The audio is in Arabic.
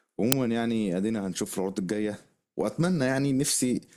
عموما يعني ادينا هنشوف العروض الجايه واتمنى يعني نفسي